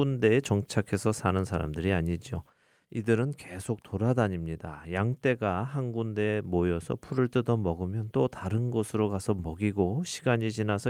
군데에 정착해서 사는 사람들이 아니죠. 이들은 계속 돌아다닙니다. 양떼가 한 군데에 모여서 풀을 뜯어 먹으면 또 다른 곳으로 가서 먹이고 시간이 지나서